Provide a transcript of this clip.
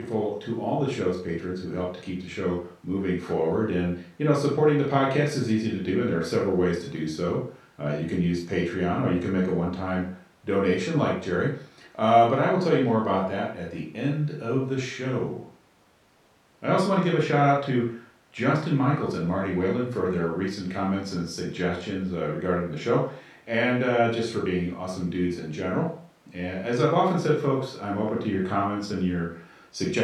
grateful to all the show's patrons who help to keep the show moving forward. And, you know, supporting the podcast is easy to do, and there are several ways to do so. Uh, you can use Patreon or you can make a one time donation like Gerry. Uh, but I will tell you more about that at the end of the show. I also want to give a shout out to Justin Michels and Marty Whalin for their recent comments and suggestions uh, regarding the show and uh, just for being awesome dudes in general. As I've often said, folks, I'm open to your comments and your